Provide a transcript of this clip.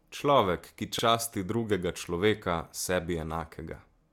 Človek, ki časti drugega človeka, sebi enakega.